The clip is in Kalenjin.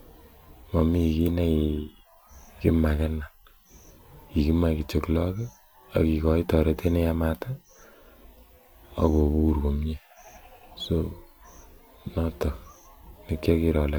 momii kiy nekikimakenan kikimoe kityo look ih ak kikoi toretet neyamat ih akobur komie so noton nekioker ole